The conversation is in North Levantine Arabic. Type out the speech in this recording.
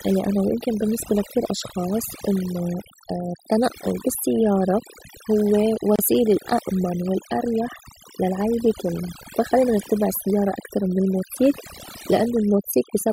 لإلي أنا ويمكن بالنّسبة لا كتير أشخاص إنّو التنئُّل بالسيّارة هوّ وسيلة الأمن والأريح للعيلة كلّا فا خلّينا نتّبع السيّارة أكتر من الموتسيك لأنّو الموتسيك بي